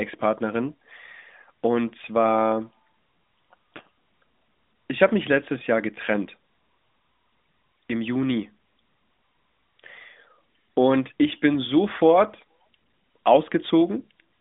Ex-Partnerin. Und zwar, ich habe mich letztes Jahr getrennt. Im Juni und ich bin sofort ausgezogen.